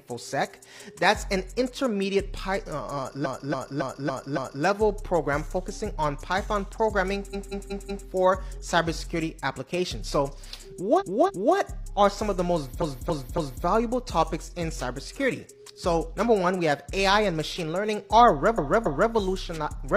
InfoSec. That's an intermediate Py- uh, uh, level program focusing on Python programming for cybersecurity applications. So, what are some of the most valuable topics in cybersecurity. So, number one, we have AI and machine learning are revolutionizing